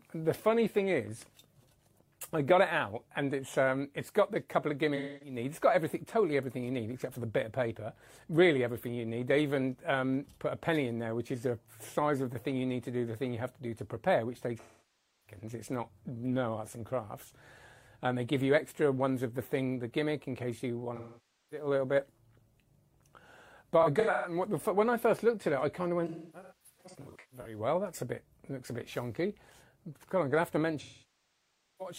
The funny thing is, I got it out, and it's um, it's got the couple of gimmicks need. It's got everything, totally everything you need, except for the bit of paper. Really, everything you need. They even um, put a penny in there, which is the size of the thing you need to do, the thing you have to do to prepare, which takes It's not no arts and crafts. And they give you extra ones of the thing, the gimmick, in case you want little bit. But I got it out, and the, when I first looked at it, I kind of went, "Oh, that's that's not cut very well. That's a bit looks a bit shonky." God, I'm going to have to mention watched